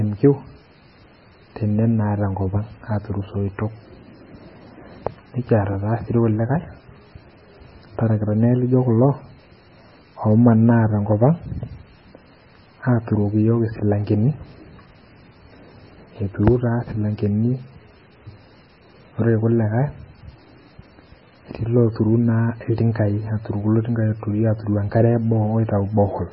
qmq tene na tenkop aag aturu soitok nekiata taa kulikae Tarakitani lijo kulo omanaa tenkop ang aturoki yiok isilankeni ore ena na oturi na ltingai aturu enkare borehole.